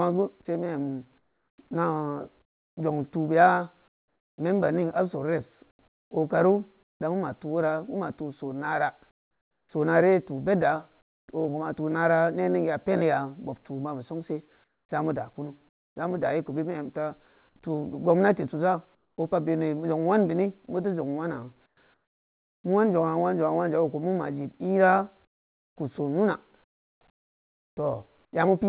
geu sei meu em na jong tubeya membaa nin habs of reps okaru da meu ma tu wora meu ma tu soo narah soo nariye tubedda okou ma tu soo narah nening ya peniya bob tumabe songse ja meu da kunu ja meu daye kou bid meu em ta tu gomnati tusa opa benue meu zong wanbeni meu teu zong wana meu wan zong’a okou meu ma jed irah keu soo nuna tooh ya meu pi